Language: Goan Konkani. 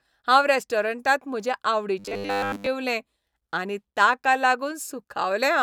हांव रेस्टॉरंटांत म्हजें आवडीचें जेवण जेवलें आनी ताका लागून सुखावलें हांव.